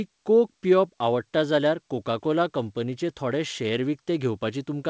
Coke पियेवप आवडटा जाल्यार कोका कोला कंपनीचे थोडे शेअर विकते घेवपाची तुमकां